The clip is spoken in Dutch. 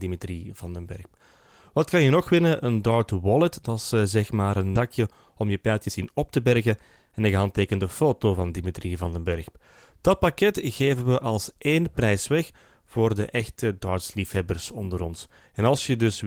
Dimitri van den Berg. Wat kan je nog winnen? Een Dart Wallet. Dat is eh, zeg maar een zakje om je pijltjes in op te bergen. En een gehandtekende foto van Dimitri van den Berg. Dat pakket geven we als één prijs weg voor de echte Duits-liefhebbers onder ons. En als je dus